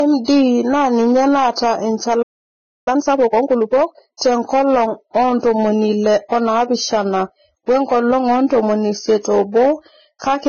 MD naa ninye naata enchalan sapuk oo nkulupuok te nkolong oo ntomoni Ile oonaapishana wenkolong oo ntomonisiet oobo kake